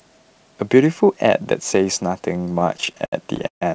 a beautiful ad that says nothing much at the end